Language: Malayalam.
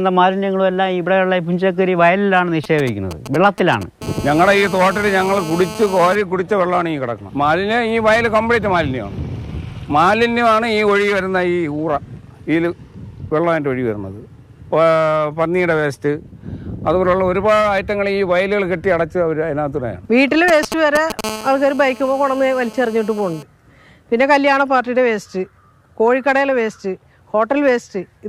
മാലിന്യങ്ങളും എല്ലാം ഇവിടെയുള്ള പുഞ്ചക്കരി വയലിലാണ് നിക്ഷേപിക്കുന്നത് വെള്ളത്തിലാണ് ഞങ്ങളുടെ ഈ തോട്ടിൽ ഞങ്ങൾ കുടിച്ച് കോരി കുടിച്ച വെള്ളമാണ് ഈ കിടക്കുന്നത് മാലിന്യം ഈ വയൽ കംപ്ലീറ്റ് മാലിന്യമാണ് മാലിന്യമാണ് ഈ ഒഴുകി വരുന്ന ഈ ഊറ ഇതിൽ വെള്ളമായിട്ട് ഒഴുകി വരുന്നത് പന്നിയുടെ വേസ്റ്റ് അതുപോലുള്ള ഒരുപാട് ഐറ്റങ്ങൾ ഈ വയലുകൾ കെട്ടി അടച്ച് അവർ അതിനകത്തുടെയാണ് വീട്ടിൽ വേസ്റ്റ് വരെ ആൾക്കാർ ബൈക്ക് കൊണ്ടുവന്ന് വലിച്ചെറിഞ്ഞിട്ട് പോകുന്നുണ്ട് പിന്നെ കല്യാണ പാർട്ടിയുടെ വേസ്റ്റ് കോഴിക്കടയിലെ വേസ്റ്റ് ഹോട്ടൽ വേസ്റ്റ്